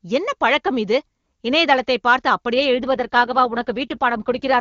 என்ன பழக்கம் இது! இணையதளத்தைப் பார்த்து அப்படியே எழுதுவதற்காகவா உனக்கு வீட்டுப்பாடம் கொடுக்கிறார்கள்?